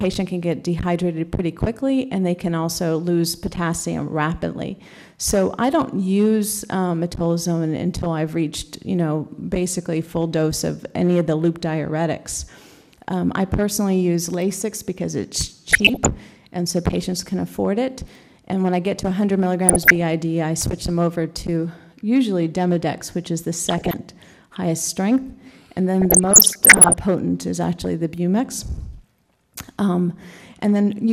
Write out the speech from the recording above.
patient can get dehydrated pretty quickly, and they can also lose potassium rapidly. So I don't use um, metolazone until I've reached, you know, basically full dose of any of the loop diuretics. Um, I personally use Lasix because it's cheap, and so patients can afford it. And when I get to 100 milligrams BID, I switch them over to usually Demadex, which is the second highest strength. And then the most uh, potent is actually the Bumex. Um, and then you